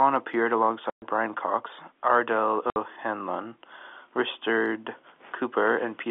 appeared alongside Brian Cox, Ardal O'Hanlon, Risteard Cooper and Peter